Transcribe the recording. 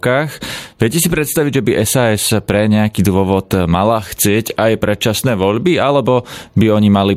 Viete si predstaviť, že by SAS pre nejaký dôvod mala chcieť aj predčasné voľby, alebo by oni mali